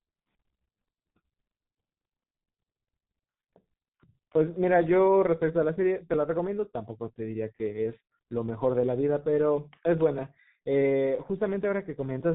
Pues mira, yo respecto a la serie, te la recomiendo, tampoco te diría que es lo mejor de la vida, pero es buena. Eh, justamente ahora que comentas